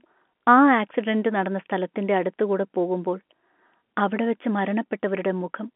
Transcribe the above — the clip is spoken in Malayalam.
ആ ആക്സിഡന്റ് നടന്ന സ്ഥലത്തിൻ്റെ അടുത്ത് കൂടെ പോകുമ്പോൾ അവിടെവെച്ച് മരണപ്പെട്ടവരുടെ മുഖം